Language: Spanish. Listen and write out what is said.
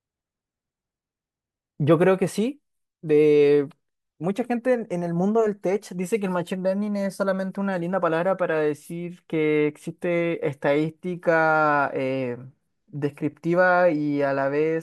Yo creo que sí. De mucha gente en, en el mundo del tech dice que el machine learning es solamente una linda palabra para decir que existe estadística eh, descriptiva y a la vez